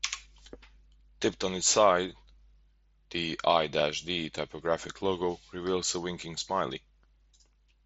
Tipped on its side, the "i-D" typographic logo reveals a winking smiley.